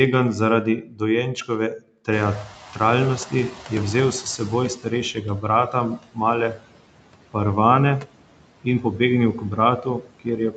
zbegan zaradi dojenčkove teatralnosti, je vzel s seboj starejšega brata male Parvane in pobegnil k bratu, kjer je poslej